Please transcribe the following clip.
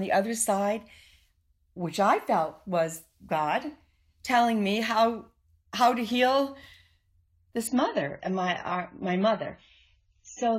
the other side, which I felt was God telling me how how to heal this mother and uh, my our, uh, my mother. So